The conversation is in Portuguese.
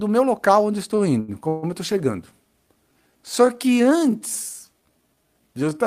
do meu local onde estou indo, como eu estou chegando. Só que antes de eu estar